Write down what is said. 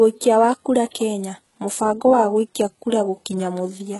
Wikia wa kura Kenya: Mũvango wa gũikia kura gĩkinya mũthia